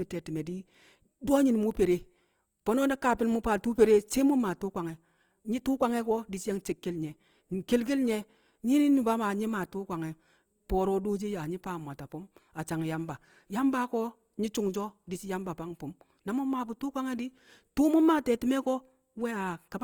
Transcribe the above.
a̱ teti̱mo̱ ko̱ di̱ dee nyi̱nu̱m wu̱fere nyu̱ku̱ mu̱ fa̱a̱ tu̱u̱ feri̱ mu̱ ma̱a̱n chi̱ tu̱ kwa̱nge, nyi̱i̱ tu̱ kwa̱nge ko̱ di̱chi̱ ya̱ng chek kele nye mu̱ kel gel nye nyi̱i̱ nu̱ba̱ ma̱ nyi̱ ma̱a̱ tu̱u̱ kwa̱nge di̱ fo̱ro̱ do̱chi̱e ya̱ nyi̱ fa̱a̱m Mwa̱ta̱ fi̱i̱m a̱chi̱ng ya̱mba̱, ya̱mba̱ ko̱ yi̱ chu̱ng cho̱ di̱chi̱ ya̱mba̱ fa̱ng fi̱m na̱ mu̱n ma̱bu̱ tu̱ Kwa̱ng e di̱ tu̱u̱ mu̱ngma̱a̱ teti̱meko̱ we mwa̱lu̱m